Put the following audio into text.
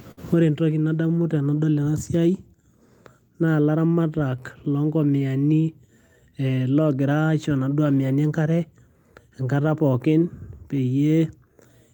ore entoki nadamu tenadol ena siai naa ilaramatak lonkomiyani logira aisho naduo amiyani enkare enkata pookin peyie